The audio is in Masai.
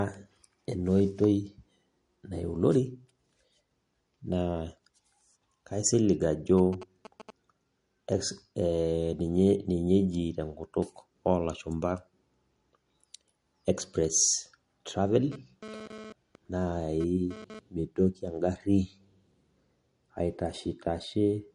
enoitoi naulori na kaisilig ajo ninye eji tenkutuk olashumba express travelling mitoki engari aitashetashe